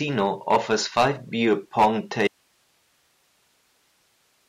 casino offers five beer pong tables